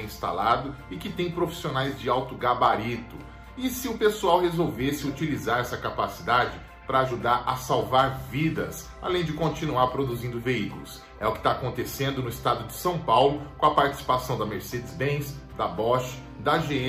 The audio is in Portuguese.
instalado e que tem profissionais de alto gabarito. E se o pessoal resolvesse utilizar essa capacidade para ajudar a salvar vidas, além de continuar produzindo veículos. É o que está acontecendo no estado de São Paulo com a participação da Mercedes-Benz, da Bosch, da GM,